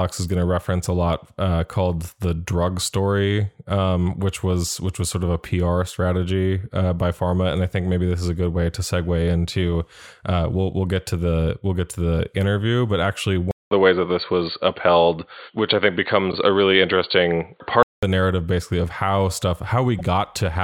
Alex is going to reference a lot uh, called the drug story, um, which was which was sort of a PR strategy uh, by pharma, and I think maybe this is a good way to segue into. Uh, we'll we'll get to the we'll get to the interview, but actually one of the ways that this was upheld, which I think becomes a really interesting part of the narrative, basically of how stuff how we got to